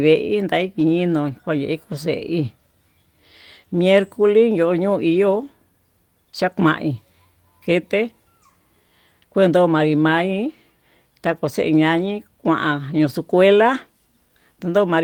vee no kuyeku xeí miercoles yono veño chakuan keté kuento maí maí takoxe ñañi kuan escuela ndó manrí